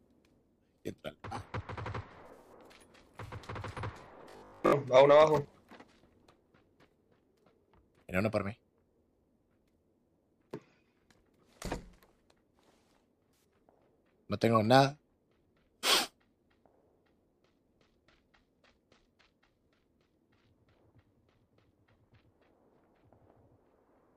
tal? ¡Ah! a uno abajo. era uno por mí. No tengo nada.